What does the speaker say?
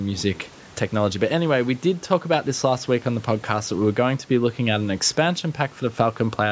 music technology. But anyway, we did talk about this last week on the podcast that we were going to be looking at an expansion pack for the Falcon Player